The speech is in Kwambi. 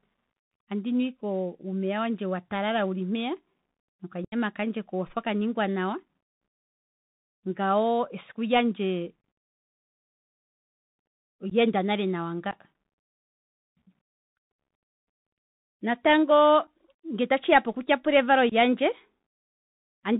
andinu ike uumeya wandje wa talala wuli mpeya noka nyama kandje kafa kaningwa nawa, ngano esiku lyandje olyenda nale nawa nga, natango nge ta tshiya poku tyapula evalo lyandje, andi